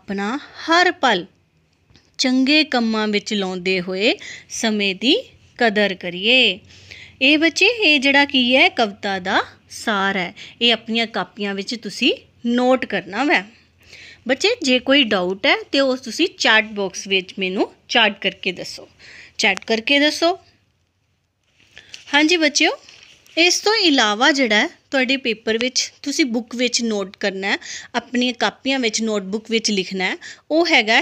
ਆਪਣਾ ਹਰ ਪਲ ਚੰਗੇ ਕੰਮਾਂ ਵਿੱਚ ਲਾਉਂਦੇ ਹੋਏ ਸਮੇਂ ਦੀ ਕਦਰ ਕਰੀਏ ਇਹ ਬੱਚੇ ਇਹ ਜਿਹੜਾ ਕੀ ਹੈ ਕਵਿਤਾ ਦਾ ਸਾਰ ਹੈ ਇਹ ਆਪਣੀਆਂ ਕਾਪੀਆਂ ਵਿੱਚ ਤੁਸੀਂ ਨੋਟ ਕਰਨਾ ਵੈ ਬੱਚੇ ਜੇ ਕੋਈ ਡਾਊਟ ਹੈ ਤੇ ਉਸ ਤੁਸੀਂ ਚੈਟ ਬਾਕਸ ਵਿੱਚ ਮੈਨੂੰ ਚੈਟ ਕਰਕੇ ਦੱਸੋ ਚੈਟ ਕਰਕੇ ਦੱਸੋ ਹਾਂਜੀ ਬੱਚਿਓ ਇਸ ਤੋਂ ਇਲਾਵਾ ਜਿਹੜਾ ਤੁਹਾਡੇ ਪੇਪਰ ਵਿੱਚ ਤੁਸੀਂ ਬੁੱਕ ਵਿੱਚ ਨੋਟ ਕਰਨਾ ਹੈ ਆਪਣੀਆਂ ਕਾਪੀਆਂ ਵਿੱਚ ਨੋਟਬੁੱਕ ਵਿੱਚ ਲਿਖਣਾ ਹੈ ਉਹ ਹੈਗਾ